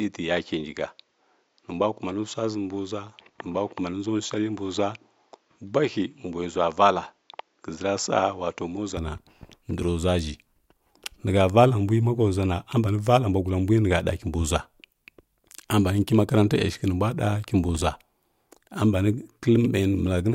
tə yakə ngi ha wa mbwa kumani swa ʒəmə mbə ʒwa wa mbwa kunani ndʒa shwai mbg ʒwa mbwahi mbwə ʒa valla həʒəra wato ma ʒwa na ndərə ʒwa ʒhi nə ha valla mbwi ambani valla mbwa gulla mbusi mbə ʒwa a mbani nki makaranta yshəghə nə mbwa ɗa kimbi ʒwa a bany mai maləhə